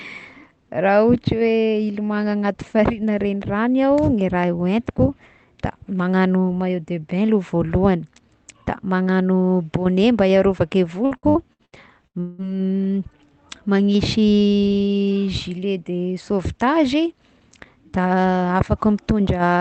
Raha ohatry hoe ilomagno anaty farihy na regnirano iaho ny raha ho entiko da magnano maillot de bain lo vôlohagny, da magnano bonnet mba hiarovaky voloko, magnisy gilet de sauvetage da afaka mitondra